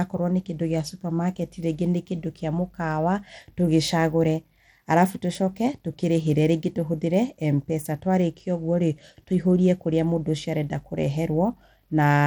okorwo nĩ kĩndũ gĩa supermarket, rĩngĩ nĩ kĩndũ kĩa mũkawa, tũgĩcagũre, arabu tũcoke tũkĩrĩhĩre, rĩngĩ tũhuthĩre M-pesa, twarĩkia ũguo- rĩ tũihũrie kũrĩa mũndũ ũcio arenda kũreherwo na